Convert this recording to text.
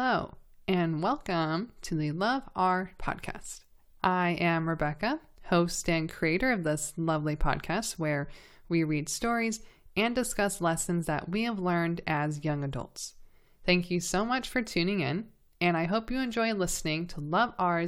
Hello, and welcome to the Love R podcast. I am Rebecca, host and creator of this lovely podcast where we read stories and discuss lessons that we have learned as young adults. Thank you so much for tuning in, and I hope you enjoy listening to Love R's